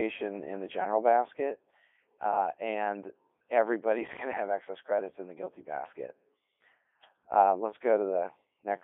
limitation in the general basket, uh, and everybody's going to have excess credits in the GILTI basket. Uh, let's go to the